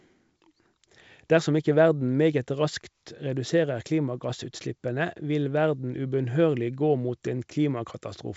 Dersom ikke verden meget raskt reduserer klimagassutslippene vil verden ubønnhørlig gå mot en klimakatastrofe.